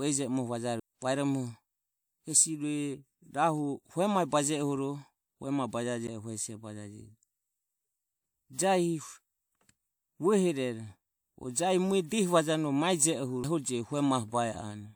vajarueje. Vaeromo hesirue rahu hue mae baje ohuro hue mae bajajeje oho hue sise bajajeje jahi vuehere jahi mue diehi vajanuoho mae je ohuro ehuro je hue mae bae a anue.